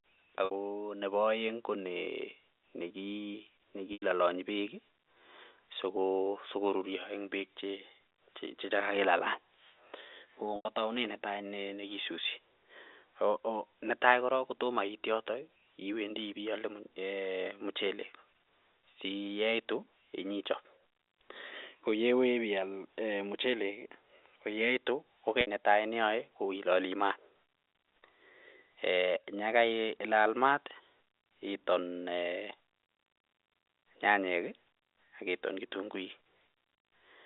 ako nepo aeng' ko ne ne ki nekilalanyi peek soko soko ruryo eng' peek che- che- chakakilalany, ko ng'ataune netai ne nekisusi, o- o netai korok kotamo iit yotok iwendi ipiale m mchelek si yeitu inyichop, ko yewe ipial mchelek, ko yeitu ko kei netai niyae ko ilali maat, nyakailaal maat, iton nyanyek akiton kitunguik,